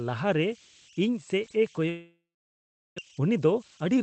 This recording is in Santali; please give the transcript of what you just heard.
ᱞᱟᱦᱟᱨᱮ ᱤᱧ ᱥᱮᱡᱼᱮ ᱠᱚᱭᱚᱜ ᱾ ᱩᱱᱤ ᱫᱚ ᱟᱹᱰᱤᱭ